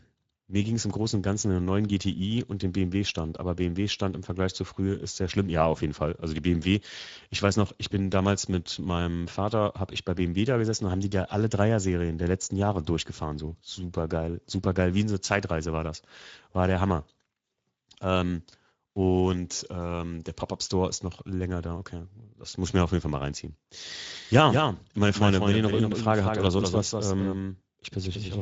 Mir ging es im Großen und Ganzen in den neuen GTI und dem BMW-Stand, aber BMW-Stand im Vergleich zu früher ist sehr schlimm. Ja, auf jeden Fall. Also die BMW, ich weiß noch, ich bin damals mit meinem Vater, habe ich bei BMW da gesessen und haben die ja alle Dreier-Serien der letzten Jahre durchgefahren. So super geil, super geil. Wie eine Zeitreise war das. War der Hammer. Ähm, und ähm, der Pop-Up-Store ist noch länger da. Okay, das muss ich mir auf jeden Fall mal reinziehen. Ja, meine Freunde, wenn ihr noch irgendeine Frage habt oder sonst was, ähm, ich persönlich nicht, aber